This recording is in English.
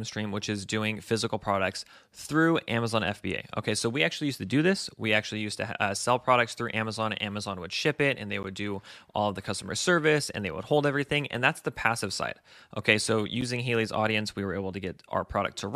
stream, which is doing physical products through Amazon FBA. Okay. So we actually used to do this. We actually used to uh, sell products through Amazon. Amazon would ship it and they would do all of the customer service and they would hold everything. And that's the passive side. Okay. So using Haley's audience, we were able to get our product to